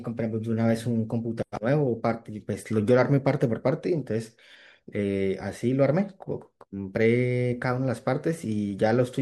compramos de una vez un computador nuevo, parte, y pues lo, yo lo armé parte por parte, entonces eh, así lo armé, co- compré cada una de las partes y ya lo estoy